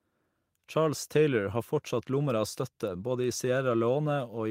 Charles Taylor har fortsatt lommer av støtte både i Sierra Leone og